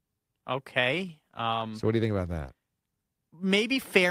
Okay. Um, so, what do you think about that? Maybe fair.